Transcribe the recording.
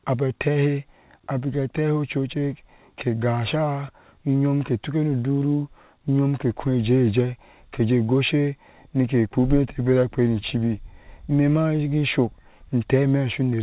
aba tehe abika tehe chuchik ke gasa uyɔɔm ke toke nodoru uyɔɔm ketoke nodoru uyɔɔm ke kojeh jaye jai ke jeh goshe ni ke kwah biŋeh te sai bera kpe ni chibi mema gai suk etemi su nere